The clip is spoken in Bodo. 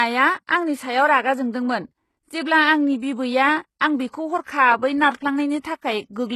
आया आंनि सायाव रागा जोंदोंमोन जेब्ला आंनि बिबैआ आं बिखौ हरखाबै नारफ्लांनायनि थाखाय